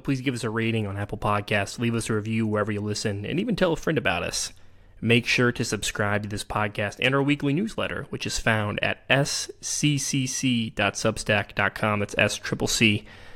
please give us a rating on Apple Podcasts, leave us a review wherever you listen, and even tell a friend about us. Make sure to subscribe to this podcast and our weekly newsletter, which is found at sccc.substack.com. That's S-triple-C.